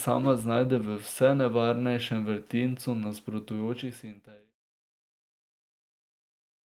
sama znajde v vse nevarnejšem vrtincu nasprotujočih si interesov, zato mora ukrepati.